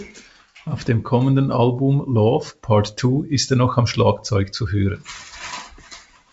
Auf dem kommenden Album "Love: Part Two" ist er noch am Schlagzeug zu hören.